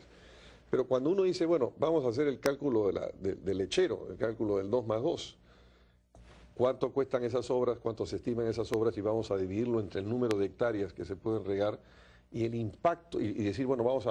Pero cuando uno dice, bueno, vamos a hacer el cálculo del lechero, el cálculo del 2 más 2, cuánto cuestan esas obras, cuánto se estiman esas obras y vamos a dividirlo entre el número de hectáreas que se pueden regar y el impacto, y, decir, bueno, vamos a